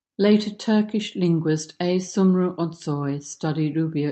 Later Turkish linguist A. Sumru Özsoy studied Ubykh